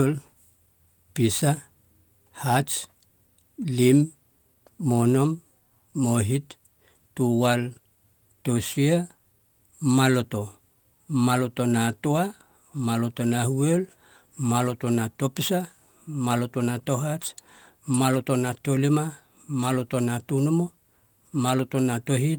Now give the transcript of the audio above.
pisa, hats, lim, monom, mohit, töal tosie, maloto, maloto na toa, maloto na huol, maloto na topisa, maloto na tohats, maloto na tolima, maloto na tönomo, maloto na tohit,